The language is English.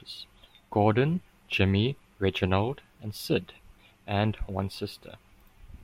Gordon, Jimmy, Reginald and Sid and one sister.